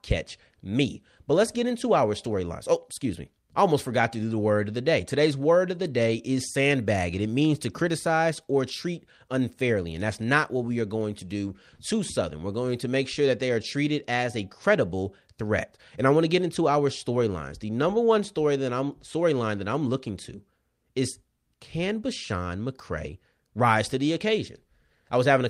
catch me. But let's get into our storylines. Oh, excuse me. I almost forgot to do the word of the day. Today's word of the day is sandbag, and it means to criticize or treat unfairly. And that's not what we are going to do to Southern. We're going to make sure that they are treated as a credible threat. And I want to get into our storylines. The number one story that I'm storyline that I'm looking to is can Besean McCray rise to the occasion? I was having a